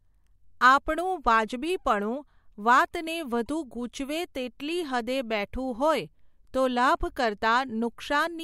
આપણું વાજબીપણું વાતને વધુ ગૂંચવે તેટલી હદે બેઠું હોય, તો લાભ કરતાં નુકશાનની